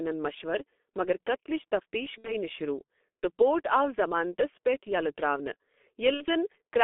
مشوَرٕ مگر قتلٕچ تفتیٖش نہٕ شروٗع تہٕ رپورٹ آو ضمانتس پٮ۪ٹھ یَلہٕ ترٛاونہٕ ییٚلہِ زن